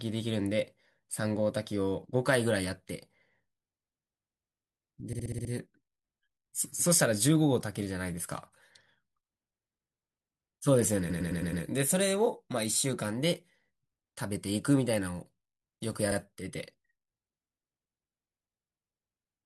きできるんで、3合炊きを5回ぐらいやって、で、そ、そしたら15合炊けるじゃないですか。そうですよね。で、それを、まあ、一週間で、食べていくみたいなのをよくやってて。